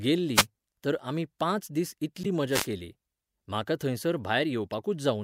गेल्लीं, तर आमी पांच दीस इतली मजा केली. म्हाका थंयसर भायर येवपाकूच जावुंना.